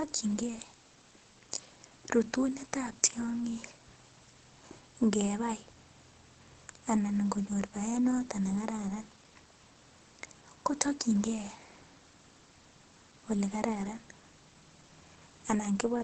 Oletokchinkei rutunet ap tiong'ik ngepai anan ngonyor paet noto nekararan kotokchinkei olekaran anan koporei